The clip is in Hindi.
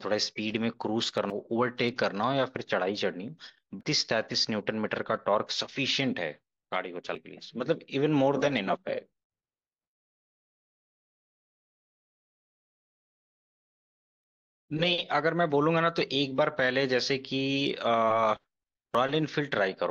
थोड़ा स्पीड में क्रूज करना हो ओवरटेक करना हो या फिर चढ़ाई चढ़नी हो बत्तीस तैंतीस न्यूटन मीटर का टॉर्क सफिशियंट है गाड़ी को चलाने के लिए मतलब इवन मोर देन इनफ है नहीं अगर मैं बोलूंगा ना तो एक बार पहले जैसे कि रॉयल इनफील्ड ट्राई करो